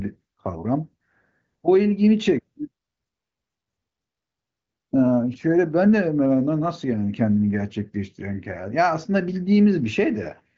kavram. O ilgimi çekti. Ee, şöyle ben de mesela nasıl yani kendini gerçekleştiren karar? Ya aslında bildiğimiz bir şey de.